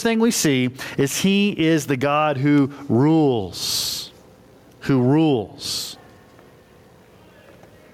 thing we see is He is the God who rules. Who rules.